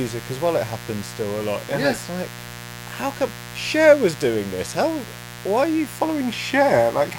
music as well, it happens still a lot. And yeah. it's like, how come Cher was doing this? How why are you following Cher? Like,